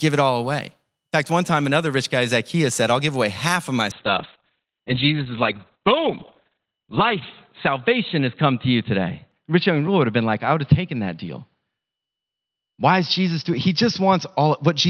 give it all away. In fact, one time another rich guy, Zacchaeus, said, I'll give away half of my stuff. And Jesus is like, boom, life, salvation has come to you today. Rich young ruler would have been like, I would have taken that deal. Why is Jesus doing? He just wants all what